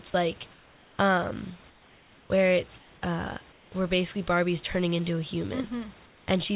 it's like um where it's uh where basically Barbie's turning into a human mm-hmm. and she's